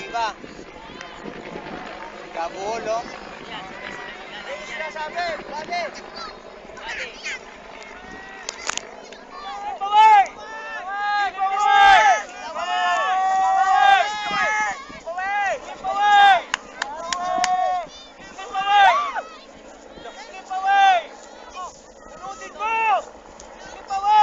yung iba. Kabuhol, no? Hindi sinasabi, brother! Brother!